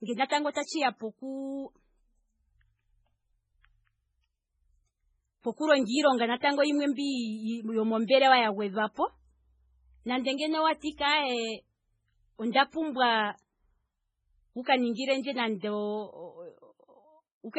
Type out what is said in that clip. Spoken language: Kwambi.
nge natango tatshiya pokuu longa iilonga natango yimwe yomo mbelewa ya gwedhwapo, nande ngeno owati ike aye onda pumbwa wuka ningilendje nando wuka